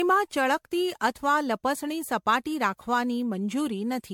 તેમાં ચળકતી અથવા લપસણી સપાટી રાખવાની મંજૂરી નથી.